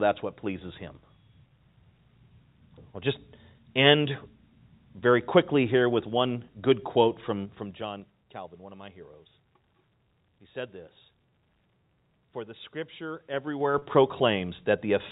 that's what pleases Him. I'll just end very quickly here with one good quote from, from John Calvin, one of my heroes. He said this For the scripture everywhere proclaims that the